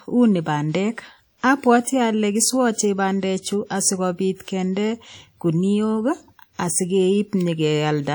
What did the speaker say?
uni bandek, abwoti ale kiswoche bandechu asikobit kende guniok ii, asikeib nyekealda